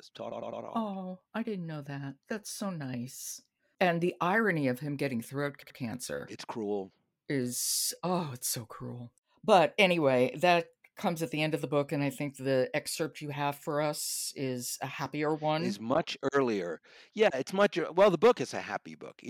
taught art. Oh, I didn't know that. That's so nice. And the irony of him getting throat cancer. It's cruel. Is oh, it's so cruel. But anyway, that comes at the end of the book, and I think the excerpt you have for us is a happier one. Is much earlier. Yeah, it's much. Well, the book is a happy book.